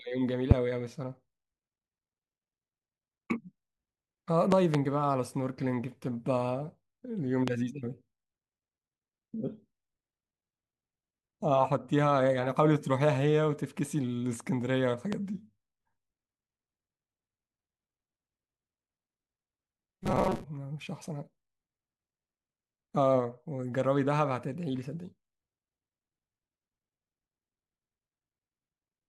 يوم جميل قوي قوي الصراحة اه دايفنج بقى على سنوركلينج بتبقى اليوم لذيذ قوي اه حطيها يعني حاولي تروحيها هي وتفكسي الاسكندرية والحاجات دي اه مش احسن حاجة اه وجربي دهب هتدعي لي صدقيني